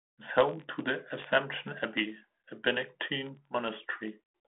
is home to the Assumption Abbey, a Benedictine Monastery.